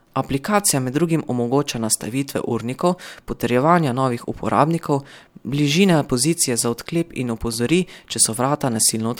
Aplikacija med drugim omogoča nastavitve urnikov, potrjevanja novih uporabnikov, bližine pozicije za odklep in opozori, če so vrata nasilno